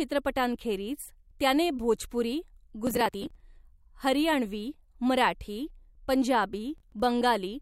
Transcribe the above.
चित्रपटांखेरीज त्याने भोजपुरी, गुजराती, हरियाणवी, मराठी, पंजाबी, बंगाली